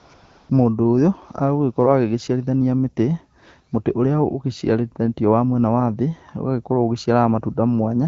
Mũndũ ũyũ agũgĩkorwo agĩgĩciarithania mĩtĩ, mũtĩ ũrĩa ũgĩcĩarithanĩtio wa mwena wa thĩ ũgagĩkorwo ũgĩciaraga matunda mwanya